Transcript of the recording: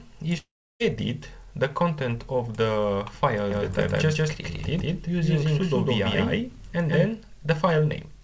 is edit the content of the file that I've just created using sudo vi and then the file name.